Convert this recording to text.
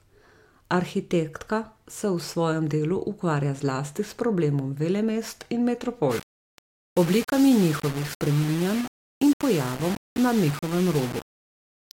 Arhitektka se v svojem delu ukvarja zlasti s problemom velemest in metropol, oblikami njihovih spreminjanj in pojavom na njihovem robu.